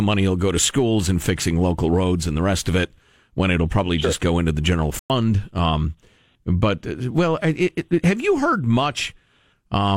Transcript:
money will go to schools and fixing local roads and the rest of it when it'll probably sure. just go into the general fund. Um, but, uh, well, it, it, have you heard much? Um,